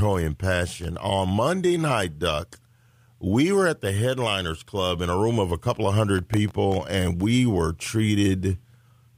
joy and passion. On Monday night, Duck, we were at the Headliners Club in a room of a couple of hundred people, and we were treated